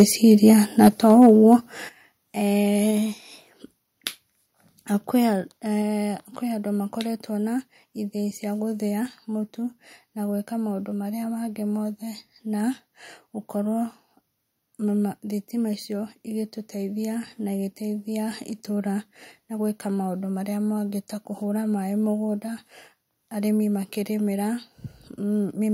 gũtwĩciria na to ũguo eeh kwĩ andũ makoretwo na ithĩi cia gũthĩa mũtu na gwĩka maũndũ marĩa mangĩ mothe na gũkorwo thitima icio igĩtũteithia na igĩteithia itũũra na gwĩka maũndũ marĩa mangĩ ta kũhũra maĩ mũgũnda arĩmi makĩrĩmĩra